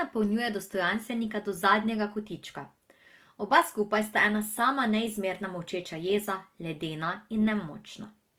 napolnjuje dostojanstvenika do zadnjega kotička, oba skupaj sta ena sama neizmerna molčeča jeza, ledena in nemočna.